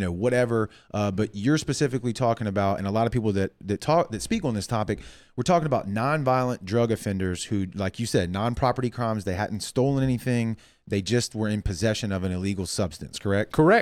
know whatever uh, but you're specifically talking about and a lot of people that that talk that speak on this topic we're talking about nonviolent drug offenders who like you said non-property crimes they hadn't stolen anything they just were in possession of an illegal substance correct correct